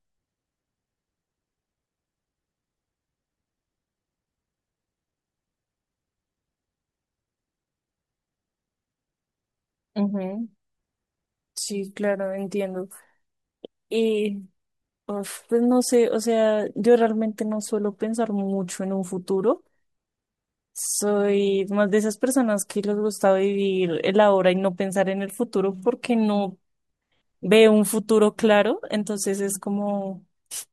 ujú. Sí, claro, entiendo. Y uf, pues no sé, o sea, yo realmente no suelo pensar mucho en un futuro. Soy más de esas personas que les gusta vivir el ahora y no pensar en el futuro porque no veo un futuro claro. Entonces es como